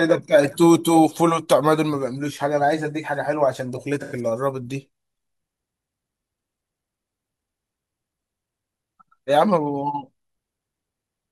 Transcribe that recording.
ده بتاع التوتو فول بتاع ما دول ما بيعملوش حاجه انا عايز اديك حاجه حلوه عشان دخلتك اللي قربت دي يا عم أبو-